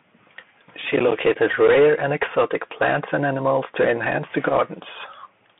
She located rare and exotic plants and animals to enhance the gardens.